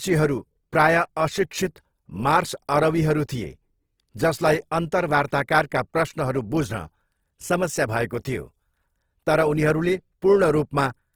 प्रायः अशिक्षित मार्स अरबीहरू थिए जसलाई अन्तर्वार्ताकारका प्रश्नहरू बुझ्न समस्या भएको थियो तर उनीहरूले पूर्ण रूपमा